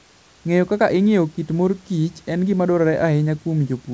Ng'eyo kaka ing'iewo kit mor kich en gima dwarore ahinya kuom jopurgo.